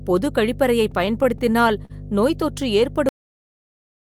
பொது கழிப்பறையை பயன்படுத்தினால் நோய் தொற்று ஏற்படுமோன்னு